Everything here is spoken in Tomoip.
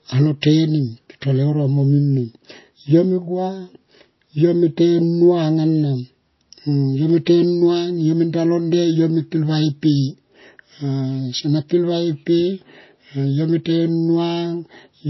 ano tenim mo mimem yo me gua yo me te nuang anam. Yo me te nuang yo me talonde yo me kil va e pe sona kil va e pe me te nuang